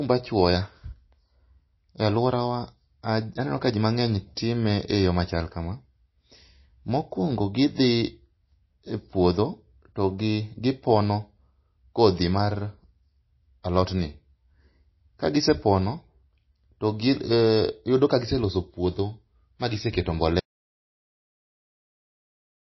achwoya e alworawa aneno ka jimang'eny time e yo machal kama. Mokwongo gidhi e puodho to gi gipono kodhi mar alotni. Kagisepono to gi, eh, yudo ka giseloso puodho ma giseketo mbolea. girito